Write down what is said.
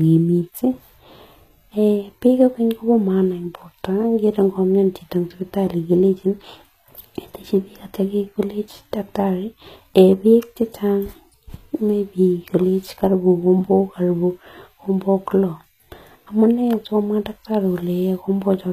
kokimit tii. Eeh beek any Kobo maana en borto ikere nkomian chito en sipitali kelenjin keteshi beek ak ityo kilenji takitari yee beek chechang may be kole koribun kombok karibu kombok loo amunee sikomwaa takitari kole yee kombok